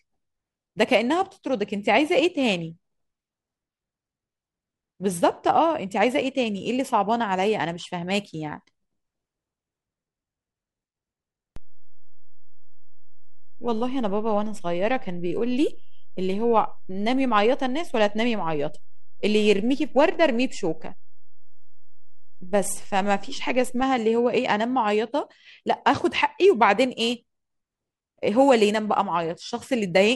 ده كأنها بتطردك انت عايزة ايه تاني بالظبط اه انت عايزة ايه تاني ايه اللي صعبان عليا انا مش فاهماكي يعني والله انا بابا وانا صغيره كان بيقول لي اللي هو نامي معيطه الناس ولا تنامي معيطه اللي يرميكي بورده ارميه بشوكه بس فما فيش حاجه اسمها اللي هو ايه انام معيطه لا اخد حقي وبعدين ايه هو اللي ينام بقى معيط الشخص اللي ضايقني